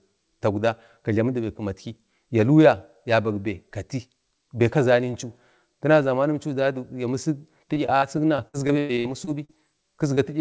taukda ka jlamudu bai kikimatki ya luya yabak bai kati be kazani inchu tana zamanimchau ya misik bai asikna kizga Ti'yi